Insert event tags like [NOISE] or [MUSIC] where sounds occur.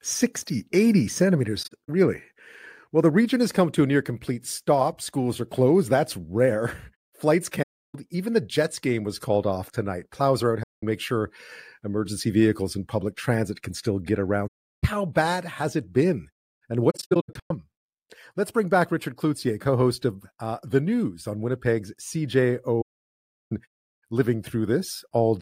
60, 80 centimeters, really. Well, the region has come to a near complete stop. Schools are closed. That's rare. [LAUGHS] Flights canceled. Even the Jets game was called off tonight. Plows are out make sure emergency vehicles and public transit can still get around. how bad has it been? And what's still to come? Let's bring back Richard Cloutier, co host of uh, The News on Winnipeg's CJOB. been living through this all